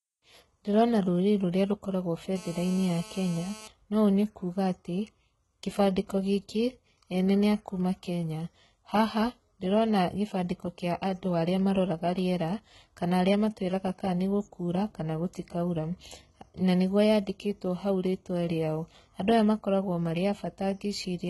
Ndĩrona rũri rũrĩa rũkoragwo bendera-inĩ ya Kenya, na ũũ nĩ kũũga ati kĩbandĩko gĩkĩ ene nĩ a kuuma Kenya. Haha, ndĩrona gĩbandĩko kĩa andũ arĩa maroraga rĩera, kana arĩa matwĩraga kaa nĩ gũkura kana gũtikaura. Na nĩguo yandĩkĩtwo hau rĩtwa rĩao. Andũ aya makoragwo marĩ a bata ngĩciria